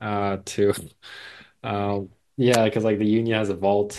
Uh, to um, yeah, because like the union has a vault,